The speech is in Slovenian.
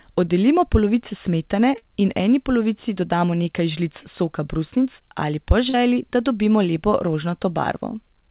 Oddelimo polovico smetane in eni polovici dodamo nekaj žlic soka brusnic ali po želji, da dobimo lepo rožnato barvo.